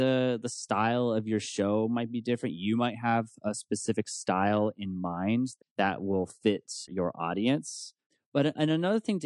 the the style of your show might be different. You might have a specific style in mind that will fit your audience. But and another thing to